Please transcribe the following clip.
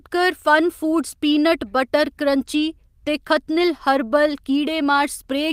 Oetker FunFoods peanut butter crunchy ते खतनिल herbal कीड़ेमार स्प्रेऽ